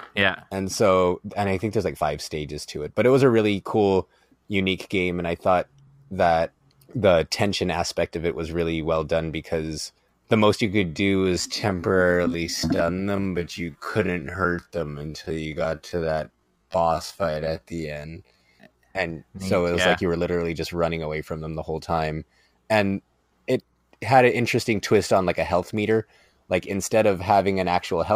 Yeah. And so, and I think there's like five stages to it, but it was a really cool, unique game, and I thought that the tension aspect of it was really well done because the most you could do was temporarily stun them, but you couldn't hurt them until you got to that boss fight at the end. And so it was yeah. like you were literally just running away from them the whole time. And it had an interesting twist on like a health meter. Like instead of having an actual health